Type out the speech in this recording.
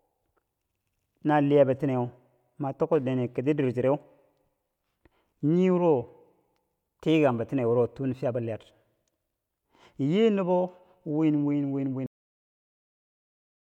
na liya bitineu ma tokkerti dor chereh nyii wuro tikang bitineu wuro tun fiya bo liyar nyee nubo win win win win